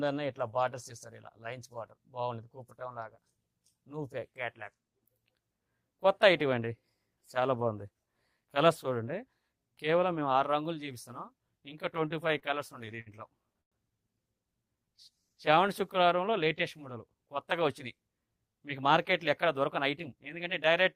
కిందనే ఇట్లా బార్డర్స్ ఇస్తాడు ఇలా లైన్స్ బార్డర్ బాగుండేది కూపటం లాగా న్యూ క్యాట్లాగ్ కొత్త ఐటమ్ అండి చాలా బాగుంది కలర్స్ చూడండి కేవలం మేము ఆరు రంగులు చూపిస్తున్నాం ఇంకా ట్వంటీ ఫైవ్ కలర్స్ ఉండే దీంట్లో శ్రావణ శుక్రవారంలో లేటెస్ట్ మోడలు కొత్తగా వచ్చినాయి మీకు మార్కెట్లో ఎక్కడ దొరకని ఐటమ్ ఎందుకంటే డైరెక్ట్